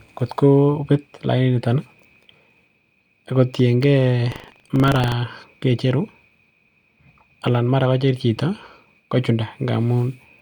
kotkobet laininitok agotienge mara kecheru anan mara kocher chito kochunda ngamun